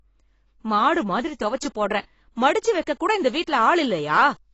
மாடு மாதிரி துவச்சு போடறேன், மடிச்சு வெக்க கூட இந்த வீட்டுல ஆள் இல்லையா?